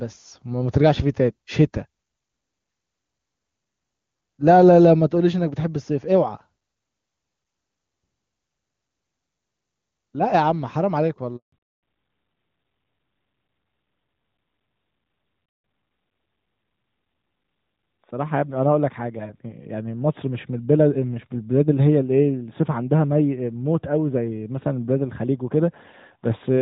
بس ما ما ترجعش فيه تاني شتا لا لا لا ما تقوليش انك بتحب الصيف اوعى لا يا عم حرام عليك والله الصراحة يا ابني انا هقول لك حاجة يعني يعني مصر مش من البلاد مش من البلاد اللي هي الايه الصيف عندها مي موت قوي زي مثلا بلاد الخليج وكده بس